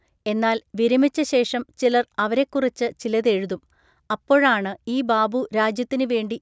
എന്നാല്‍ വിരമിച്ചശേഷം ചിലര്‍ അവരെക്കുറിച്ച് ചിലത് എഴുതും അപ്പോഴാണ് ഈ ബാബു രാജ്യത്തിന് വേണ്ടി